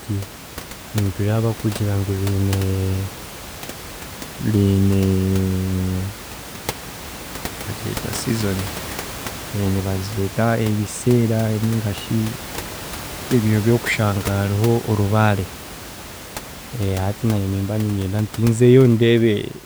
nti nimpurira bakugira ngu biine biine baragyeta season nibagyeta ebiseera ningashi ebiro by’okushanga hariho orubaare hati naanye nimba niinyenda nti nzeyo ndeebe